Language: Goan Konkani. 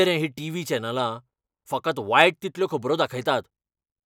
रे ही टिव्ही चॅनलां? फकत वायट तितल्यो खबरो दाखयतात.